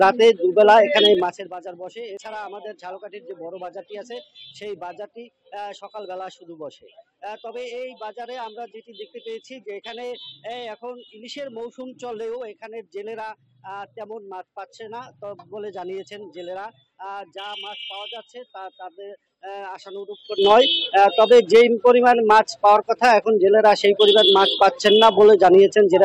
রাতে দুবেলা এখানে মাছের বাজার বসে এছাড়া আমাদের ঝালকাঠির যে বড় বাজারটি আছে সেই বাজারটি সকালবেলা শুধু বসে তবে এই বাজারে আমরা যেটি দেখতে পেয়েছি যে এখানে এখন ইলিশের মৌসুম চললেও এখানে জেলেরা তেমন মাছ পাচ্ছে না তো বলে জানিয়েছেন জেলেরা যা মাছ পাওয়া যাচ্ছে তা তাদের আশানুরূপ নয় তবে যেই পরিমাণ মাছ পাওয়ার কথা এখন জেলেরা সেই পরিমাণ মাছ পাচ্ছেন না বলে জানিয়েছেন যেটা